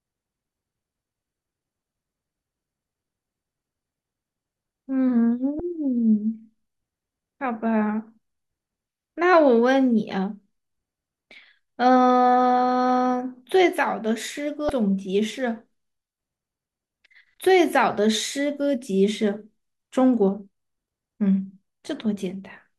嗯，好吧，那我问你啊，嗯、最早的诗歌总集是最早的诗歌集是中国。嗯，这多简单。